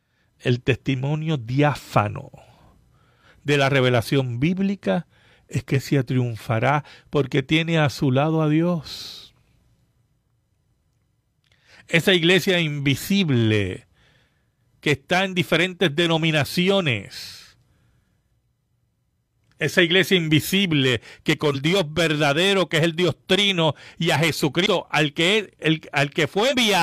el testimonio diáfano de la revelación bíblica es que iglesia triunfará porque tiene a su lado a Dios. Esa iglesia invisible que está en diferentes denominaciones esa iglesia invisible que conoce al Dios verdadero, que es el Dios trino, y a Jesucristo, al que, al que fue enviado